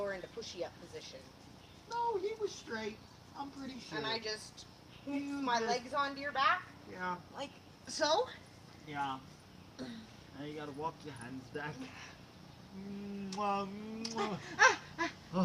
into pushy up position. No, he was straight. I'm pretty sure. And I just move my legs onto your back? Yeah. Like so? Yeah. Now you gotta walk your hands back. Ah, ah.